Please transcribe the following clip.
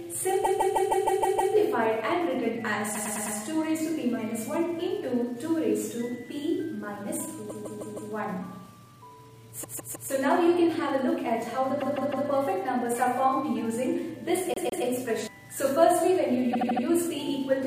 simplified and written as 2 raised to p minus 1 into 2 raised to p minus 1. So now you can have a look at how the perfect numbers are formed using this expression. So firstly, when you use p equal